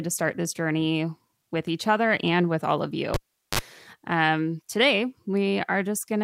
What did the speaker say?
to start this journey with each other and with all of you. Um, today, we are just going